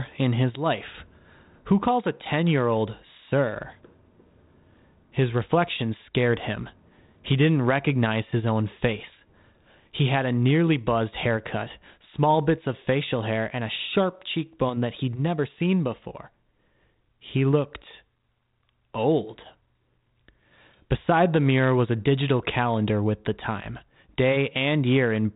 in his life. Who calls a 10 year old sir? His reflection scared him. He didn't recognize his own face. He had a nearly buzzed haircut, small bits of facial hair, and a sharp cheekbone that he'd never seen before. He looked old. Beside the mirror was a digital calendar with the time, day and year in